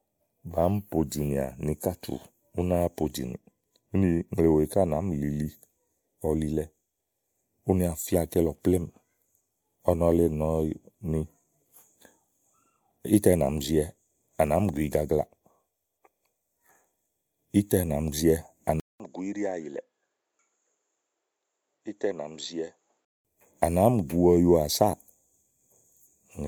bàá mì poɖìnìà nì ikàtù ú náa poɖìnìì. úni ùŋle wèe ká nàáá mì lili ɔlilɛ ú náa fía ké lɔ plémúù. ɔnɔ le nɔ̀ɔni ítɛ nà mi ziwɛ, à nàáá mì gu igaglaà. ítɛ nà mi ziwɛ, à nàáá mì gu íɖiàyìlɛ̀ɛ̀. ítɛ nà mi ziwɛ a nàáá mì gu uyuàsáà